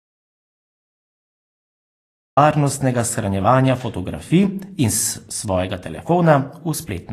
sistemom varnostnega shranjevanja fotografij iz svojega telefona v spletno